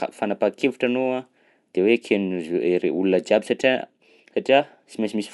fanampahan-kevitra anao a de hoe eken'zao ire- olona jiaby satria satria sy mainsy misy